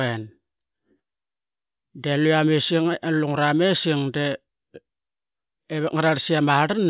kuen deluia ama esingaie de lungra mesing devip ngaras iamaranas